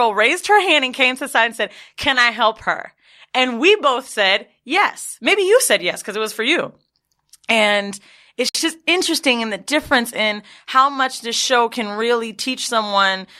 raised her hand and came to the side and said, can I help her? And we both said yes. Maybe you said yes because it was for you. And it's just interesting in the difference in how much this show can really teach someone